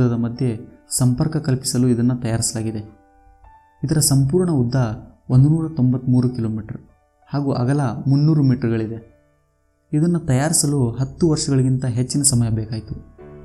ಮಧ್ಯೆ ಸಂಪರ್ಕ ಕಲ್ಪಿಸಲು ಇದನ್ನು ತಯಾರಿಸಲಾಗಿದೆ ಇದರ ಸಂಪೂರ್ಣ ಉದ್ದ ಒಂದು ನೂರ ತೊಂಬತ್ತ್ಮೂರು ಕಿಲೋಮೀಟರ್ ಹಾಗೂ ಅಗಲ ಮುನ್ನೂರು ಮೀಟರ್ಗಳಿದೆ ಇದನ್ನು ತಯಾರಿಸಲು ಹತ್ತು ವರ್ಷಗಳಿಗಿಂತ ಹೆಚ್ಚಿನ ಸಮಯ ಬೇಕಾಯಿತು